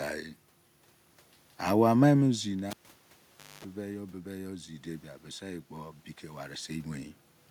enago obe ferin akpo be ewaru koregha